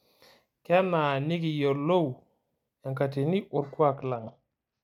Kenaa nikiyiolou enkatini olkuak lang'